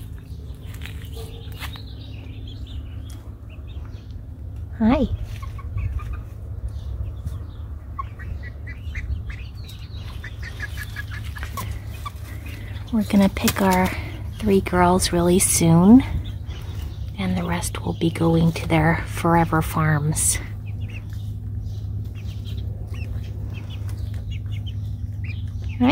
Hi. We're gonna pick our three girls really soon and the rest will be going to their forever farms. Hi.